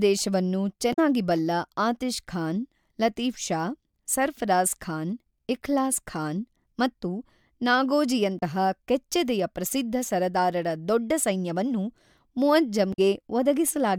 ಪ್ರದೇಶವನ್ನು ಚೆನ್ನಾಗಿ ಬಲ್ಲ ಆತಿಶ್ ಖಾನ್, ಲತೀಫ್‌ ಷಾ, ಸರ್ಫರಾಜ಼್ ಖಾನ್, ಇಖ್ಲಾಸ್ ಖಾನ್ ಮತ್ತು ನಾಗೋಜಿಯಂತಹ ಕೆಚ್ಚೆದೆಯ ಪ್ರಸಿದ್ಧ ಸರದಾರರ ದೊಡ್ಡ ಸೈನ್ಯವನ್ನು ಮುಅಜ಼್ಜಮ್‌ಗೆ ಒದಗಿಸಲಾಗಿತ್ತು.